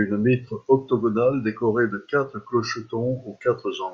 d'une mitre octogonale décorée de quatre clochetons aux quatre angles.